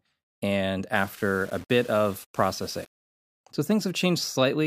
and after a bit of processing. So things have changed slightly